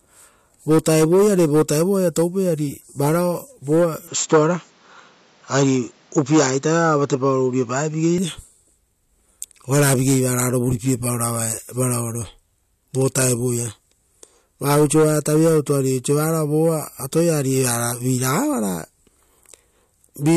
uvuapa aioro oara upiara karekepie-paivo, ora vigei varoro vuripie paoro avae varauaro vo vutaoia ari varao vova atoia, ari evara viraga oara, vigei